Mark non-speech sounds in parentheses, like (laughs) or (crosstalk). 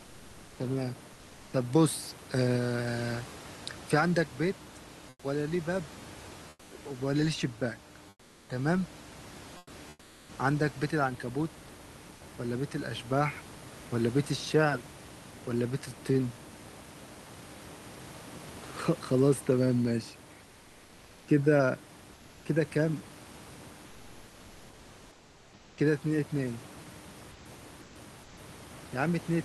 تمام طب بص آه في عندك بيت ولا ليه باب ولا ليه شباك تمام عندك بيت العنكبوت ولا بيت الأشباح ولا بيت الشعر ولا بيت الطين (laughs) خلاص تمام ماشي كده كده كام كده اتنين اتنين يا عم اتنين